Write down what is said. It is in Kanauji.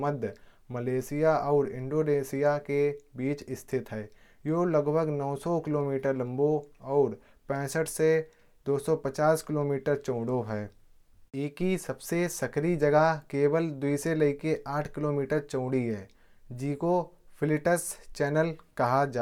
मलेशिया और इंडोनेशिया के बीच स्थित है। यह लगभग नौ सौ किलोमीटर लंबा और पैंसठ से दो सौ पचास किलोमीटर चौड़ा है। इसका सबसे सकरी स्थल केवल द्वीसेलय के आठ किलोमीटर चौड़ा है। जिसे फ्लीट्स चैनल कहा